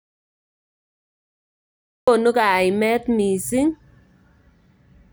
Yemomi kokonu kaimet missing.